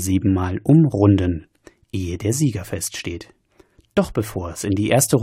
siebenmal umrunden, ehe der Sieger feststeht. Doch bevor es in die erste